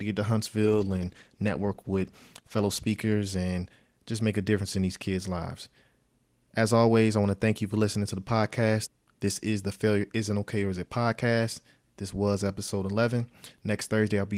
to get to Huntsville and network with fellow speakers and just make a difference in these kids' lives. As always, I want to thank you for listening to the podcast. This is the Failure Isn't Okay or Is It podcast. This was episode 11. Next Thursday, I'll be